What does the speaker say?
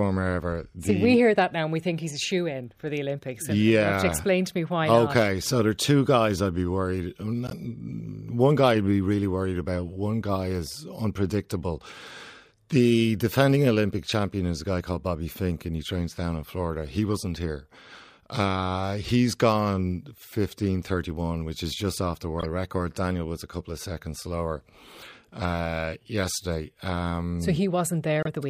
performer ever. The, See, we hear that now, and we think he's a shoe in for the Olympics. And yeah, you have to explain to me why. Okay, not. so there are two guys I'd be worried. One guy I'd be really worried about. One guy is unpredictable. The defending Olympic champion is a guy called Bobby Fink, and he trains down in Florida. He wasn't here. Uh, he's gone 15.31, which is just off the world record. Daniel was a couple of seconds slower uh, yesterday. Um, so he wasn't there at the